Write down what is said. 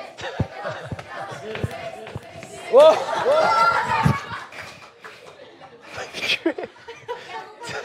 Oh, oh.